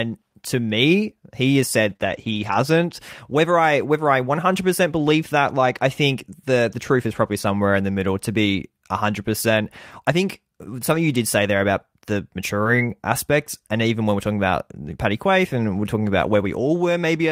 and to me, he has said that he hasn't. Whether I whether I one hundred percent believe that, like I think the the truth is probably somewhere in the middle. To be hundred percent, I think something you did say there about the maturing aspect, and even when we're talking about Paddy Quaife, and we're talking about where we all were, maybe